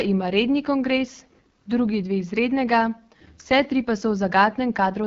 ima redni kongres, drugi dve izrednega, vse tri pa so v zagatnem kadrovskem